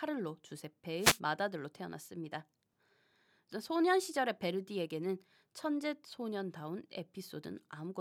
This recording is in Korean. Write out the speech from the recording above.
카를로 주세페의 맏아들로 태어났습니다. 소년 시절의 베르디에게는 천재 소년다운 에피소드는 아무것도